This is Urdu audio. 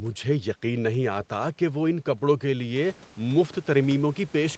مجھے یقین نہیں آتا کہ وہ ان کپڑوں کے لیے مفت ترمیموں کی پیشکش